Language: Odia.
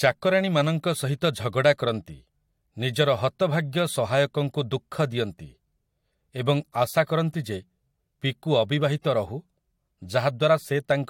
ଚାକରାଣୀମାନଙ୍କ ସହିତ ଝଗଡ଼ା କରନ୍ତି, ନିଜର ହତଭାଗ୍ୟ ସହାୟକଙ୍କୁ ଦୁଃଖ ଦିଅନ୍ତି ଏବଂ ଆଶା କରନ୍ତି ଯେ ପିକୁ ଅବିବାହିତ ରହୁ ଯାହାଦ୍ୱାରା ସେ ତାଙ୍କ